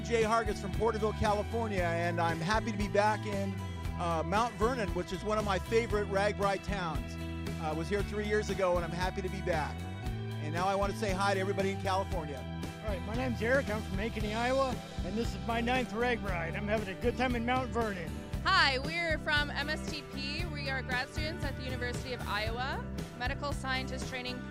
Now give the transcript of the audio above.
Jay Hargis from Porterville, California, and I'm happy to be back in uh, Mount Vernon, which is one of my favorite RAGBRAI towns. I was here three years ago, and I'm happy to be back. And now I want to say hi to everybody in California my name's Eric. I'm from Ankeny, Iowa, and this is my ninth RAGBRAI. I'm having a good time in Mount Vernon. Hi, we're from MSTP. We are grad students at the University of Iowa Medical Scientist Training